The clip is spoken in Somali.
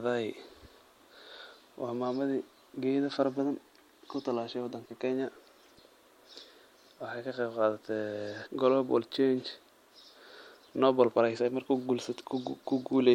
Mathai. Waa maamadi geedi farabadan kutalaashey wadanka Kenya. Waxay ka qaybqaadatay global change. Noble Prize ayey ku